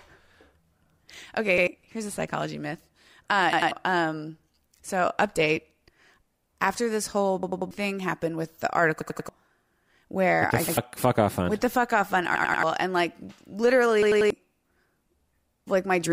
Okay, here's a psychology myth. Uh, no, um, so update. After this whole big thing happened with the article, where with the I, fuck fuck off fund with the fuck off fund article, and like literally, like my